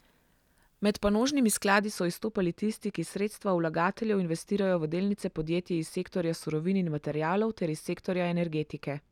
Med panožnimi skladi so izstopali tisti, ki sredstva vlagateljev investirajo v delnice podjetij iz sektorja surovin in materialov ter iz sektorja energetike.